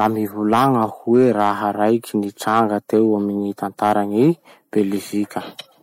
mivolagna hoe raha raiky nitranga teo amy gny tantaran'i Belizika?